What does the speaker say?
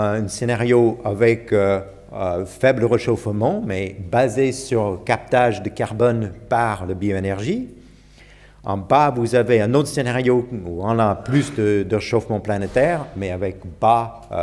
un scénario avec faible réchauffement, mais basé sur captage de carbone par la bioénergie. En bas, vous avez un autre scénario où on a plus de réchauffement planétaire, mais avec bas